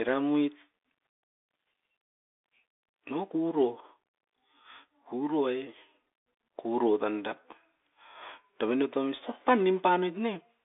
Eram muit no kuro, kuro ai, kuro tanda davinotom isop pan nimpanoit ne,